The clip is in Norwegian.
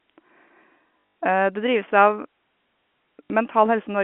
Det drives av Mental Helse